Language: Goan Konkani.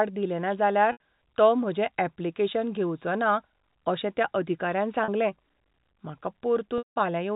कार्ड दिलेंना जाल्यार तो म्हजें ऍप्लिकेशन घेवचो ना अशें त्या अधिकाऱ्यान सांगलें. म्हाका परतून फाल्यां